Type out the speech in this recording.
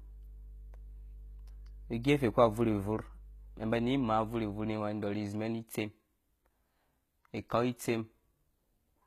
na gefe kpu abvurbuur mɛn ba ni maa abvurbuur nu mani dɔrhi zi mɛn ni itsem ikau itsem